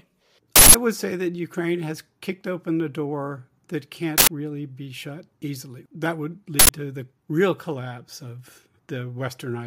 I would say that Ukraine has kicked open the door that can't really be shut easily. That would lead to the real collapse of the westernizing